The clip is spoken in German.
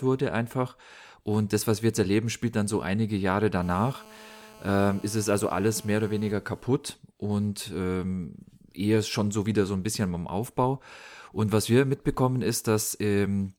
wurde einfach. Und das, was wir jetzt erleben, spielt dann so einige Jahre danach. Ähm, ist es also alles mehr oder weniger kaputt und ähm, eher schon so wieder so ein bisschen am Aufbau. Und was wir mitbekommen ist, dass ähm,